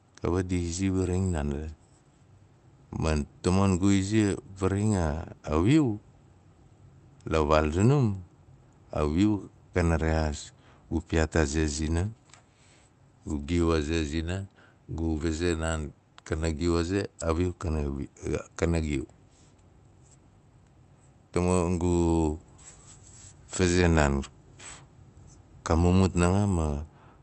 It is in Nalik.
kawat di izi varing naan. Man tamon gu izia varing a wiu, la vaal zunum a wiu kana rexaas gu piyaat a ze zina, gu giu a ze zina, gu vase naan kana giu a ze, a wiu kanaa kana giu. Tamon gu faze naan, ka mumut nanga.